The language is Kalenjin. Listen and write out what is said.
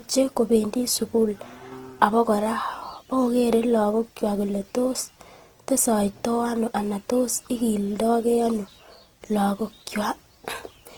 kobendi sugul abakora bokokere lagokwak kole tos testoito ono tai tos igildoge ano lagok kywak